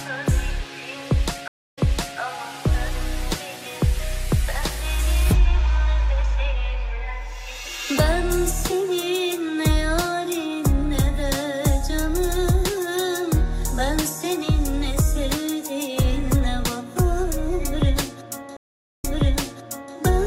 Ben senin ne yarin ne de canım Ben senin